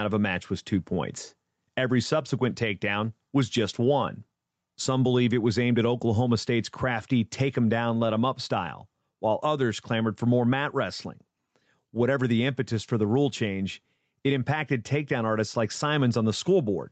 of a match was two points. Every subsequent takedown was just one. Some believe it was aimed at Oklahoma State's crafty take 'em down, let 'em up style, while others clamored for more mat wrestling. Whatever the impetus for the rule change, it impacted takedown artists like Simons on the scoreboard,